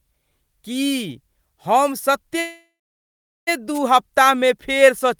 की हम सत्ते दू हप्तामे फेर सँ